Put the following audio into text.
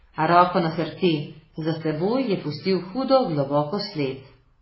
A roko na srce, za seboj je pustil hudo globoko sled.